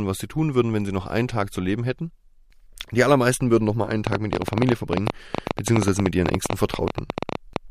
was sie tun würden, wenn sie noch einen Tag zu leben hätten? Die allermeisten würden noch mal einen Tag mit ihrer Familie verbringen, beziehungsweise mit ihren engsten Vertrauten.